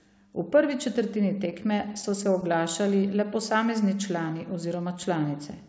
V prvi četrtini tekme so se oglašali le posamezni člani oziroma članice.